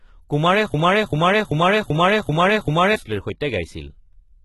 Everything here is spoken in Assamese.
কুমাৰে ভোছলেৰ সৈতে গাইছিল।